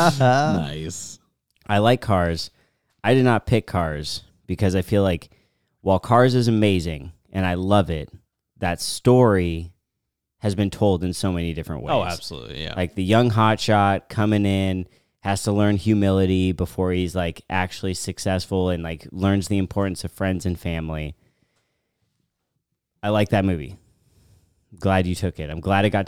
I like cars. I did not pick cars because I feel like while cars is amazing and I love it, that story has been told in so many different oh, ways. Oh, absolutely. Yeah. Like the young hotshot coming in has to learn humility before he's like actually successful and like learns the importance of friends and family. I like that movie glad you took it. I'm glad it got